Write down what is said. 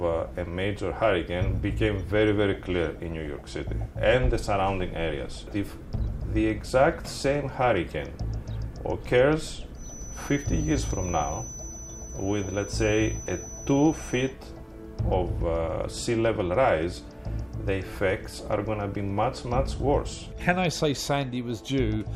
uh, a major hurricane became very, very clear in New York City and the surrounding areas. If the exact same hurricane occurs 50 years from now with, let's say, a two feet of uh, sea level rise, the effects are going to be much, much worse. Can I say Sandy was due